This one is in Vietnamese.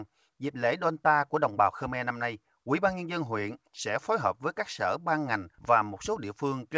dịp lễ Đôn Ta của đồng bào Khmer năm nay, Ủy ban Nhân dân huyện sẽ phối hợp với các sở ban ngành và một số địa phương trên